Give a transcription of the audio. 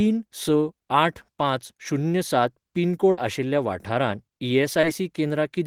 तीन स आठ पांच शुन्य सात पिनकोड आशिल्ल्या वाठारांत ईएसआयसी केंद्रां